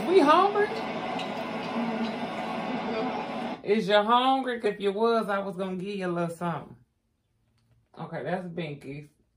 if we hungry, mm-hmm. is you hungry? Because if you was, I was going to give you a little something. Okay, that's Binky.